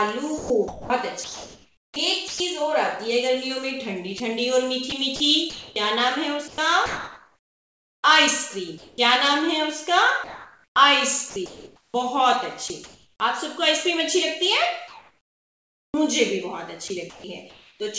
आलू बहुत अच्छे एक चीज और आती है गर्मियों में ठंडी ठंडी और मीठी मीठी क्या नाम है उसका आइसक्रीम क्या नाम है उसका आइसक्रीम बहुत अच्छी आप सबको आइसक्रीम अच्छी लगती है मुझे भी बहुत अच्छी लगती है तो